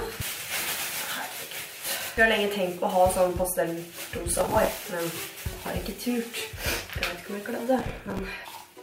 Herregud. Vi har lenge tenkt på å ha sånn pastellrosa hår, men har ikke turt. Jeg vet ikke om jeg gladde, men...